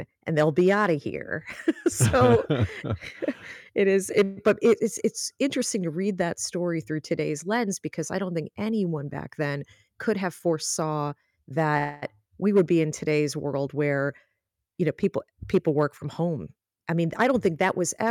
and they'll be out of here. so it is it but it, it's it's interesting to read that story through today's lens because I don't think anyone back then could have foresaw that we would be in today's world where you know people people work from home I mean, I don't think that was